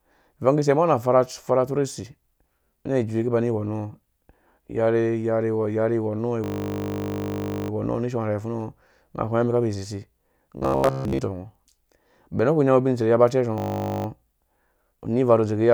ivang kise ma ngo na varha atorho si ngo nya ijui ki ba ni ghɔn nu ngɔ yarhe-yarhe-gho yarhe ghon nu ngɔ ghon nu ngo ni shong asha ifu nu ngo nga hwɛnga mbi ka bei zi usi nga ma ka sei ni dzow ngo ben ngu ku nyanga abin itser yap na cɛsh ngɔ ni varh dzeku iya